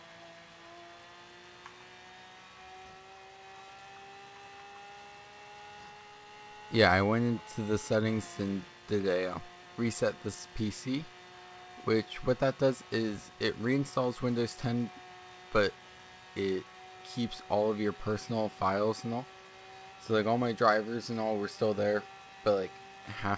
Yeah, I went into the settings and did a uh, reset this PC, which what that does is it reinstalls Windows 10, but it keeps all of your personal files and all. So like all my drivers and all were still there, but like half